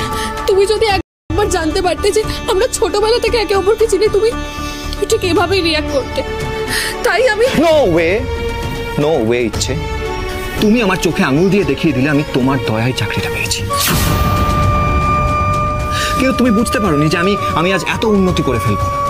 তুমি যদি একবার জানতে পারতে যে আমরা ছোটবেলা থেকে একে অপরকে চিনি তুমি ঠিক এভাবেই রিয়াক্ট করতে তাই আমি নো ওয়ে নো ওয়ে ইচ্ছে তুমি আমার চোখে আঙুল দিয়ে দেখিয়ে দিলে আমি তোমার দয়ায় চাকরিটা পেয়েছি কেউ তুমি বুঝতে পারোনি যে আমি আমি আজ এত উন্নতি করে ফেলবো